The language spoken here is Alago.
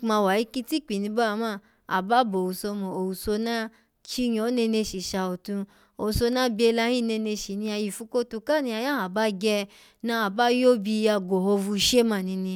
kuma wayi kitikpi ni ba wa man, aba bo owuso mo owuso na pyiyo neneshi shahotu owuso na byela hin neneshi ni ya yifu kotu ka ni ya yaha ba gye, naha ba yo obi ya gohovu she mani ni